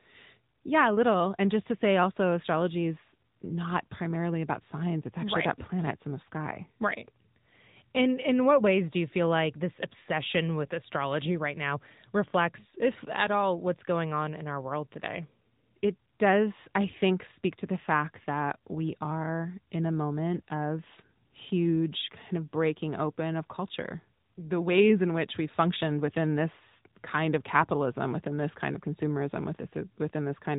Yeah, a little. And just to say also astrology is not primarily about signs. It's actually right. about planets in the sky. Right. And in what ways do you feel like this obsession with astrology right now reflects, if at all, what's going on in our world today? does, I think, speak to the fact that we are in a moment of huge kind of breaking open of culture. The ways in which we functioned within this kind of capitalism, within this kind of consumerism, within this, within this kind